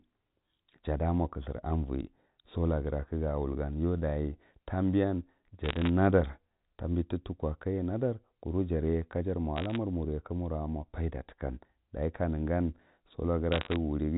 jata mo khathur a voye sola gira kaga wul gan yau ɗage tabiyan jati naɗre tabi tituko kaja naɗar, kuru jaye kajar ma alumur ka mura mi faida tikan ɗachi kanegan sola girra kagu wurighhi